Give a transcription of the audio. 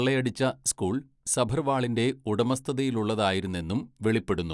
കൊള്ളയടിച്ച school സഭർവാളിൻ്റെ ഉടമസ്ഥതയിലുള്ളതായിരുന്നെന്നും വെളിപ്പെടുന്നു.